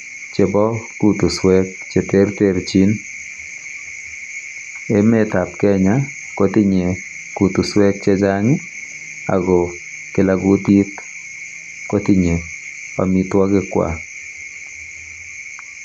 chepo kutuswek che terterchin. Emet ap Kenya ko tinye kutuswek che chang' ako kila kutit ko tinye amitwogikwak.